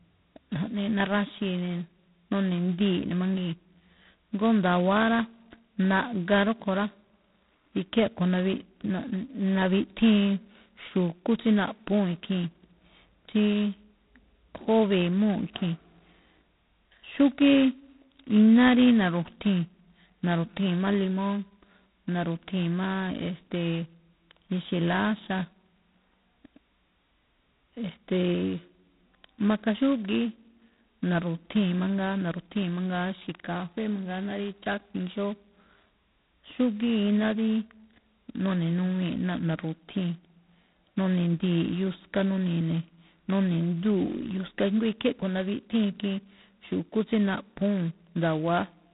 jaꞌnee naraxi̱i̱ ne̱, none̱ndii̱ ne̱ mangii̱n, ngóo nda̱wa̱á rá, naꞌga ruꞌkho̱ rá, ikín a̱ꞌkho̱ naviꞌ-naviꞌtíin xu̱kú tsí naꞌphúu̱n ikhii̱n, tsíí jóve̱e̱ꞌ múu̱ ikhii̱n. xúgíí iná rí na̱ru̱thii̱n, na̱ru̱thii̱n má limón, na̱ru̱thii̱n má, e̱ste̱e̱, ixe̱ láxa̱, e̱ste̱e̱, maka xúgi̱í na̱ru̱thii̱n mangaa, na̱ru̱thii̱n mangaa xi̱ kafé manngaa ná rí chákiin xóó. Xúgíí iná rí none̱nuwii̱n na- na̱ra̱thii̱n, none̱ꞌdii̱n yuska nuni̱i̱ ne̱, none̱nduu̱ꞌ yuska jngó ikhín a̱ꞌkho̱ naviꞌthíin khiin xu̱kú tsí naꞌphúu̱n nda̱wa̱á.